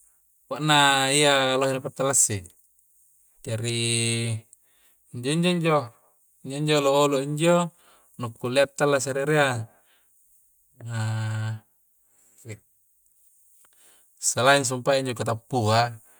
Pokokna yya lohe dipatallasi, jari injo njo, njo-njo olo-olo njo kunni tallasa ri erea na kussalaing sumpae injo kutappua,